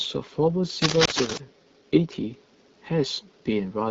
a former civil servant A T has been rather